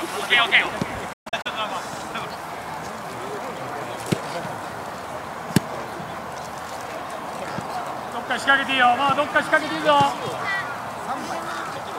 どっか仕掛けていいぞ